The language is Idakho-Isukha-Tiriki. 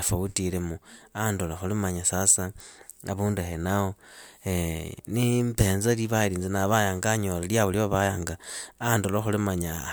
tofauti ilimu, andola khuli sasa avundu henaho niimbenza livaya liinze ndavayanga anyola lyavo lya vavayanga andola khuli